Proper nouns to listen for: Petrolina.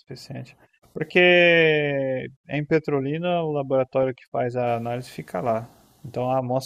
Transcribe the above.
suficiente. Porque em Petrolina o laboratório que faz a análise fica lá. Então a amostra